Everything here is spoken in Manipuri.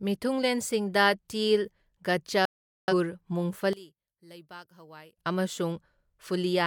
ꯃꯤꯊꯨꯡꯂꯦꯟꯁꯤꯡꯗ ꯇꯤꯜ, ꯒꯆꯆꯛ, ꯒꯨꯔ, ꯃꯨꯡꯐꯂꯤ ꯂꯩꯕꯥꯛꯍꯋꯥꯏ ꯑꯃꯁꯨꯡ ꯐꯨꯂꯤꯌꯥ